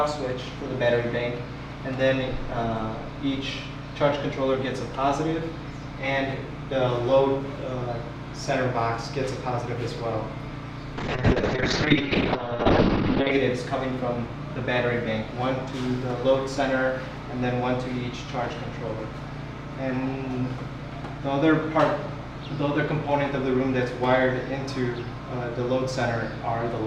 switch for the battery bank, and then uh, each charge controller gets a positive, and the load uh, center box gets a positive as well. And there's three negatives coming from the battery bank, one to the load center, and then one to each charge controller. And the other part, the other component of the room that's wired into uh, the load center are the